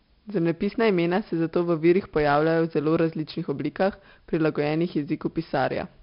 Zemljepisna imena se zato v virih pojavljajo v zelo različnih oblikah, prilagojenih jeziku pisarja.